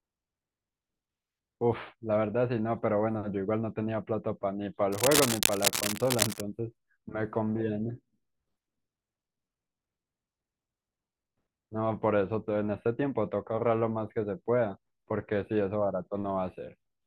Uf, la verdad sí, no, pero bueno, yo igual no tenía plata pa- ni para el juego ni para la consola, entonces me conviene. No, por eso to- en este tiempo toca ahorrar lo más que se pueda, porque si eso barato no va a ser.